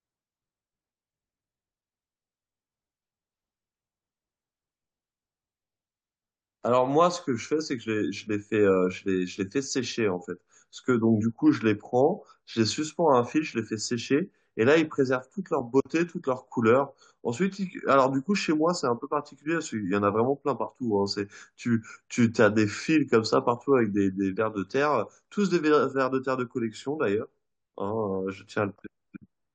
Alors moi, ce que je fais, c'est que je les, je les fais, euh, je les, je les fais sécher en fait. Parce que donc du coup, je les prends, je les suspends à un fil, je les fais sécher, et là, ils préservent toute leur beauté, toute leur couleur. Ensuite, ils- alors du coup, chez moi, c'est un peu particulier, parce qu'il y en a vraiment plein partout. Hein. C'est, tu, tu as des fils comme ça partout avec des, des vers de terre, tous des vers, vers de terre de collection d'ailleurs. Hein, euh, je tiens à le...